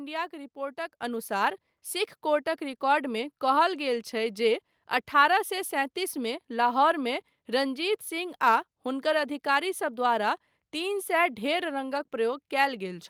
इंडियाक रिपोर्टक अनुसार सिख कोर्टक रिकॉर्डमे कहल गेल छै जे अठारह सए सैंतीस मे लाहौरमे रणजीत सिंह आ हुनकर अधिकारीसब द्वारा तीन सए ढेर रङ्गक प्रयोग कयल गेल